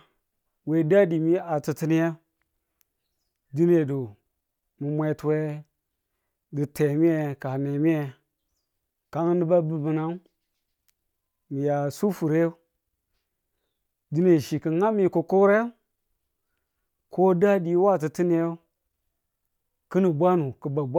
we dadi miye a ti̱ttine dine du mu mwe tuwe bi̱ temiye ka nemi ye kan nubu a bi̱minang miya sufure dine chi ki̱ nga me kukure ko dadi wa ti̱ttiniye ki̱nin bwanu ki̱ ba